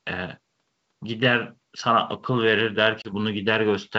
E, gider sana akıl verir der ki bunu gider göster.